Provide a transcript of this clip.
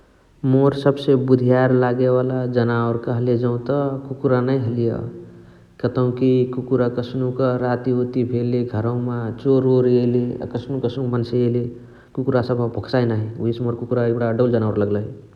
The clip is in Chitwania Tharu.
मोर सबसे बुधियार लाअगे वाला जनावार कहले जौत कुकुरा नै हलिय । कतौकी कुकुरा कस्नुक राती ओति भेले घरवमा चोर ओर एइले अ कस्नुक कस्नुक मन्से एइले कुकुरा सबह भोकसाइ नत । उहेसे मोर कुकुरा एगुणा डौल जनावर लगलही ।